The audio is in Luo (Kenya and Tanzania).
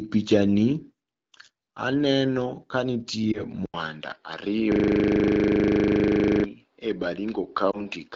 pichani aneno kanitie mwanda ariyo e Baringo county